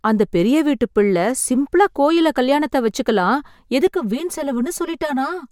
அந்த பெரிய வீட்டுப் பிள்ளை சிம்பிளா கோயில்ல கல்யாணத்தை வெச்சுக்கலாம், எதுக்கு வீண் செலவுன்னு சொல்லிட்டானாம்...!